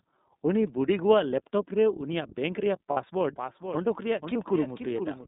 ᱩᱱᱤ ᱵᱩᱰᱤᱜᱚᱣᱟᱜ ᱞᱮᱯᱴᱚᱯ ᱨᱮ ᱩᱱᱤᱭᱟᱜ ᱵᱮᱝᱠ ᱨᱮᱭᱟᱜ ᱯᱟᱥᱳᱣᱟᱨᱰ ᱚᱰᱚᱠ ᱨᱮᱭᱟᱜ ᱠᱤᱱ ᱠᱩᱨᱩᱢᱩᱴᱩᱭᱮᱫᱟ ᱾